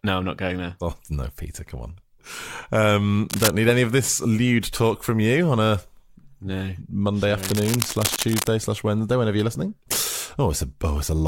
no, I'm not going there. Oh, no, Peter, come on. Um, don't need any of this lewd talk from you on a no, Monday sorry. afternoon slash Tuesday slash Wednesday, whenever you're listening. Oh, it's a oh, it's a